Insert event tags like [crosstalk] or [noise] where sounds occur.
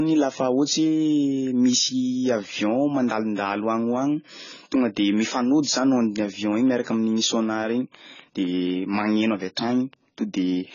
lafa ohatsy [hesitation] misy avion mandalondalo agny ho agny tonga de mifanojo zany onde-ny avion igny miaraka amin'igny sonar igny de magneno avy hatragny to de